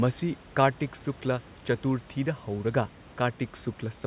ꯃꯁꯤ ꯀꯥꯔꯇꯤꯛ ꯁꯨꯀ꯭ꯂꯥ ꯆꯇꯨꯔꯊꯤꯗ ꯍꯧꯔꯒ ꯀꯥꯔꯇꯤꯛ ꯁꯨꯀ꯭ꯂꯥ